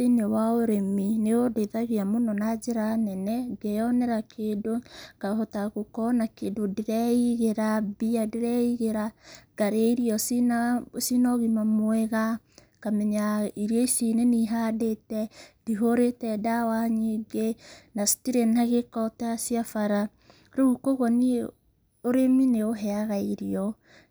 thĩinĩ wa ũrĩmi, nĩ ũndeithagia mũno na njĩra nene, kwĩyonera kĩndũ, ngahota gũkorwo na kĩndũ ndĩreigĩra, mbia ndĩreigĩra, ngarĩa irio cina cina ũgima mwega, ngamenya irio ici nĩ niĩ handĩte, ndihũrĩte ndawa nyingĩ, na citirĩ na gĩko ta cia bara, rĩũ koguo niĩ ũrĩmi nĩ ũheaga irio,